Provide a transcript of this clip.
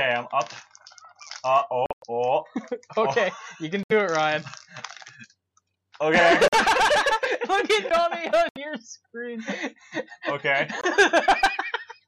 I'm up. Uh oh oh. okay, oh. you can do it, Ryan. okay. Look at Johnny on your screen. Okay.